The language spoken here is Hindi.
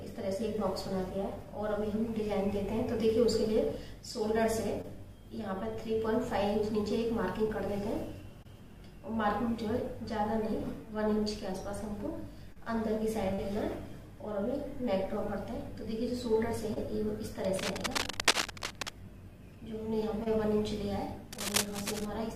इस तरह से एक बॉक्स बना दिया है और अभी हम डिजाइन देते हैं तो देखिए उसके लिए शोल्डर से यहाँ पर थ्री पॉइंट फाइव इंच नीचे एक मार्किंग कर देते हैं और मार्किंग जो है ज़्यादा नहीं वन इंच के आसपास हमको अंदर की साइड लेना है और अभी नेक ड्रॉ करते हैं तो देखिए जो शोल्डर से है ये इस तरह से आएगा जो हमने यहाँ पे वन इंच लिया है और यहाँ से हमारा इस